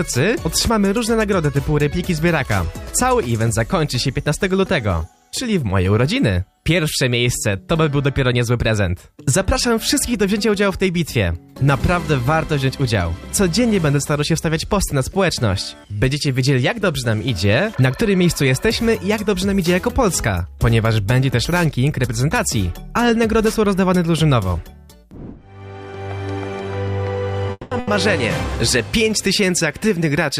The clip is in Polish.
twórcy, otrzymamy różne nagrody typu repliki zbieraka. Cały event zakończy się 15 lutego, czyli w moje urodziny. Pierwsze miejsce, to by był dopiero niezły prezent. Zapraszam wszystkich do wzięcia udziału w tej bitwie. Naprawdę warto wziąć udział. Codziennie będę starał się wstawiać posty na społeczność. Będziecie wiedzieli, jak dobrze nam idzie, na którym miejscu jesteśmy i jak dobrze nam idzie jako Polska, ponieważ będzie też ranking reprezentacji, ale nagrody są rozdawane drużynowo. Mam marzenie, że 5000 aktywnych graczy